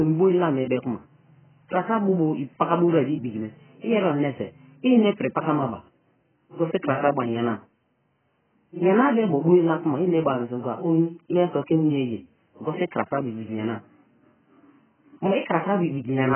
tombo i tam mie be ke ma, krakra bu bu paka bo wer be igbiki me i ere ba menise, ine pri pakama ba because i krakra bo an nyanam, nyana-a be be bo i la kma ini bai meniso, nigwa ohn i yeriso ke mu inye ye because i krakra bo igbiki nyanam; kma i krakra bo igbiki